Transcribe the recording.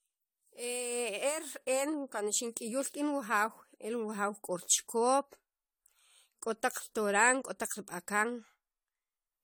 Ere'en cuando xink'iyul rik'in wujaaw e wujaaw k'o richikop k'o taq ritoran k'o taq rib'akan